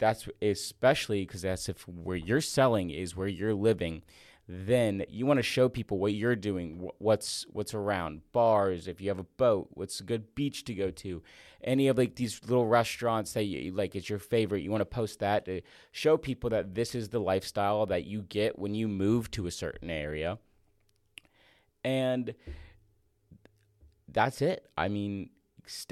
that's especially because that's if where you're selling is where you're living then you want to show people what you're doing what's what's around bars if you have a boat what's a good beach to go to any of like these little restaurants that you like it's your favorite you want to post that to show people that this is the lifestyle that you get when you move to a certain area and that's it. I mean, stay